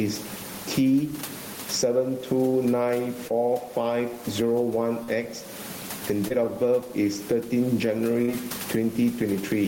is T seven two nine four five zero one X and date of birth is thirteen January twenty twenty three